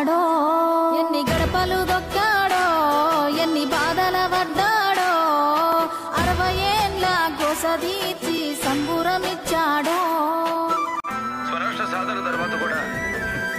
ఎన్ని గడపలు దొక్కాడో ఎన్ని బాధల పడ్డాడో అరవై ఏళ్ళ గొసదీచి సంబురమిచ్చాడో స్వరాష్ట్ర ఇచ్చాడో